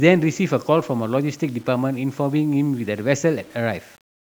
then received a call from logistic department informing him that a vessel had arrived